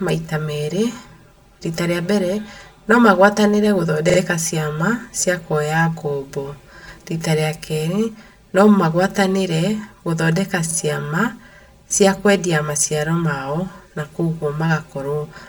maita merĩ. Rita rĩa mbere, no magwatanĩre gũthondeka ciama cia kuoya ngombo. Rita rĩa kerĩ, no magwatanĩre gũthondeka ciama cia kwendia maciaro mao, na kuoguo magakorwo